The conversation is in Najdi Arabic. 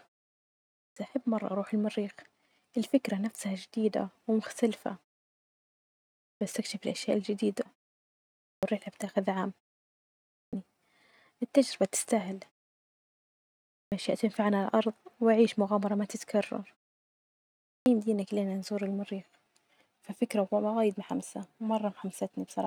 أحب مرة أروح المريخ، الفكرة نفسها جديدة ومختلفة، أستكشف الأشياء الجديدة، الرحلة بتاخذ عام يعني، التجربة تستاهل أشياء تنفعها علي الأرض وأعيش مغامرة ما تتكرر، يدينا كلنا نزور المريخ ففكرة وايض محمسة مرة حمستني الصراحة